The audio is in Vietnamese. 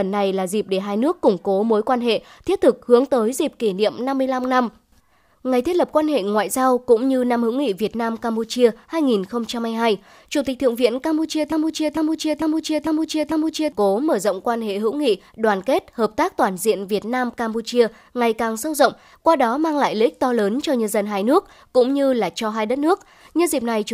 lần này là dịp để hai nước củng cố mối quan hệ thiết thực hướng tới dịp kỷ niệm 55 năm Ngày thiết lập quan hệ ngoại giao cũng như năm hữu nghị Việt Nam Campuchia 2022, Chủ tịch Thượng viện Campuchia tin cố mở rộng quan hệ hữu nghị, đoàn kết, hợp tác toàn diện Việt Nam Campuchia ngày càng sâu rộng, qua đó mang lại lợi ích to lớn cho nhân dân hai nước cũng như là cho hai đất nước. Nhân dịp này, Chủ